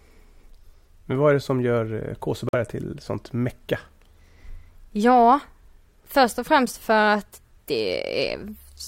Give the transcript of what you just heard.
Men vad är det som gör eh, Kåseberga till sånt mecka? Ja, först och främst för att det är